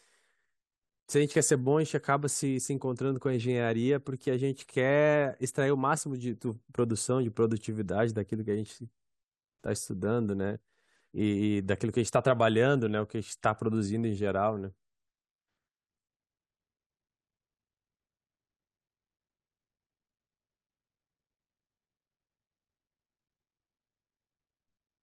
Se a gente quer ser bom, a gente acaba se, se encontrando com a engenharia, porque a gente quer extrair o máximo de tu- produção, de produtividade daquilo que a gente está estudando, né? e, e daquilo que a gente está trabalhando, né? O que a gente está produzindo em geral, né?